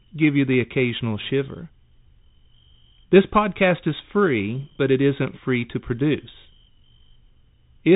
give you the occasional shiver. This podcast is free, but it isn't free to produce.